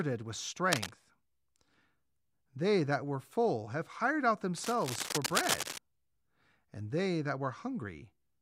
with strength. They that were full have hired out themselves for bread and they that were hungry